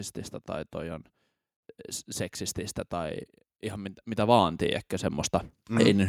rasistista tai toi on seksististä tai ihan mit, mitä vaan, tiedäkö, semmoista mm. ei niin